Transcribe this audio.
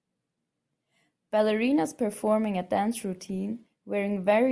Ballerinas performing a dance routine wearing various